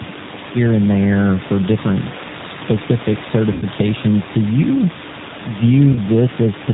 here and there for different specific certifications. Do you view this as